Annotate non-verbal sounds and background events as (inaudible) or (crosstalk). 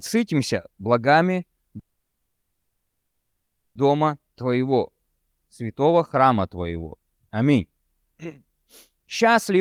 Насытимся благами дома твоего святого храма твоего. Аминь. (clears throat) Счастлив,